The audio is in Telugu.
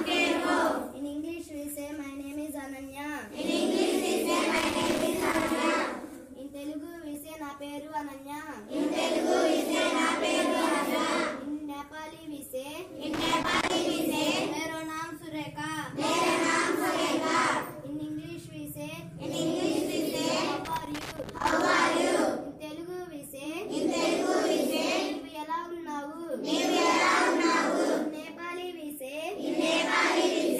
నా పేరు అనన్య ఇన్ తెలుగు